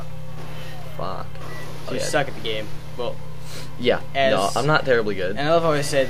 Fuck. So oh, you yeah. suck at the game. Well. Yeah. As, no, I'm not terribly good. And I love how I said